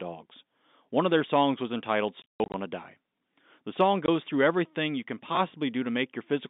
Dogs. One of their songs was entitled Still Gonna Die. The song goes through everything you can possibly do to make your physical